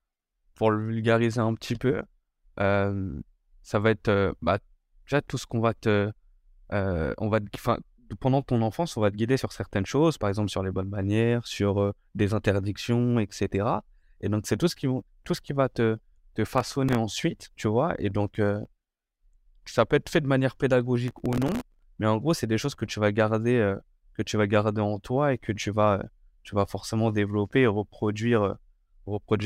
pour le vulgariser un petit peu, euh, ça va être euh, bah, déjà tout ce qu'on va te. Euh, on va pendant ton enfance, on va te guider sur certaines choses, par exemple sur les bonnes manières, sur des interdictions, etc. Et donc, c'est tout, ce qui, tout ce qui va te, te façonner ensuite, tu vois. Et donc, ça peut être fait de manière pédagogique ou non, mais en gros, c'est des choses que tu vas garder, que tu vas garder en toi et que tu vas tu vas forcément développer et reproduire, reproduire